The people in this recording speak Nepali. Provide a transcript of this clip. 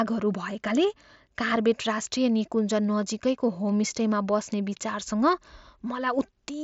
बाघहरू भएकाले कार्बेट राष्ट्रिय निकुञ्ज नजिकैको होमस्टेमा बस्ने विचारसँग मलाई उति